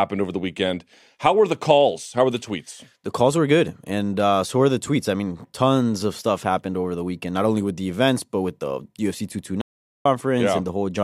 happened over the weekend. How were the calls? How were the tweets? The calls were good, and uh, so were the tweets. I mean, tons of stuff happened over the weekend, not only with the events, but with the UFC 229 conference yeah. and the whole Jon